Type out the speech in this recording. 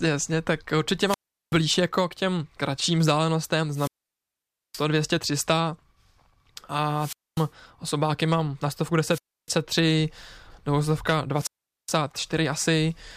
jasně, tak určitě blíž jako k těm kratším vzdálenostem, 200, 300 a osobáky mám na stovku 1043, 20, 94 asi,